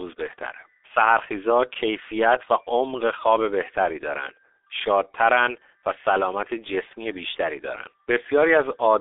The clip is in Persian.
بهتره. سهرخیزا کیفیت و عمق خواب بهتری دارند شادترن و سلامت جسمی بیشتری دارند. بسیاری از عادات